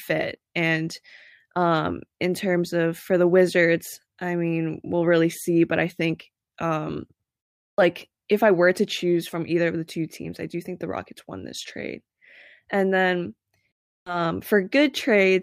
fit. And um in terms of for the Wizards, I mean, we'll really see, but I think um like if I were to choose from either of the two teams, I do think the Rockets won this trade. And then um, for good trades,